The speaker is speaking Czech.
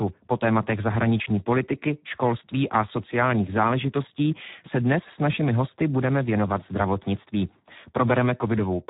Po tématech zahraniční politiky, školství a sociálních záležitostí se dnes s našimi hosty budeme věnovat zdravotnictví. Probereme covidovou